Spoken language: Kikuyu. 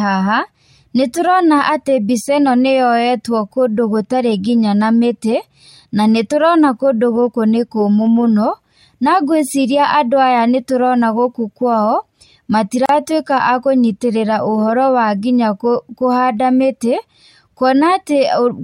haha nĩ tũrona atĩ mbica ĩno nĩ yoetwo kũndũ gũtarĩ nginya na mĩtĩ na nĩ tũrona kũndũ gũkũ nĩ kũmũ mũno, na ngwĩciria andũ aya nĩ tũrona gũkũ kwao matiratuĩka a kũnyitĩrĩra ũhoro wa nginya kũhanda mĩtĩ, kwona atĩ